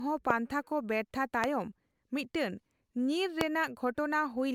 ᱯᱟᱱᱛᱷᱟ ᱠᱚ ᱵᱮᱨᱛᱷᱟ ᱛᱟᱭᱚᱢ ᱢᱤᱫᱴᱟᱝ ᱧᱤᱨ ᱨᱮᱱᱟᱜ ᱜᱷᱚᱴᱱᱟ ᱦᱩᱭ